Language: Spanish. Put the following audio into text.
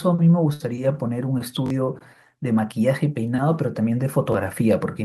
a mí me gustaría poner un estudio de maquillaje y peinado, pero también de fotografía, porque